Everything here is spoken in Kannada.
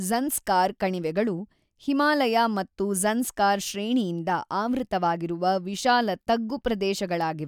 ಜ಼ನ್‍ಸ್ಕಾರ್ ಕಣಿವೆಗಳು ಹಿಮಾಲಯ ಮತ್ತು ಜ಼ನ್‍ಸ್ಕಾರ್ ಶ್ರೇಣಿಯಿಂದ ಆವೃತವಾಗಿರುವ ವಿಶಾಲ ತಗ್ಗುಪ್ರದೇಶಗಳಾಗಿವೆ.